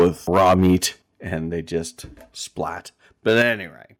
with raw meat, and they just splat. But anyway,